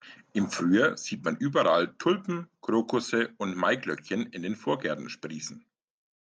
Im Frühjahr sieht man überall Tulpen, Krokusse und Maiglöckchen in den Vorgärten sprießen.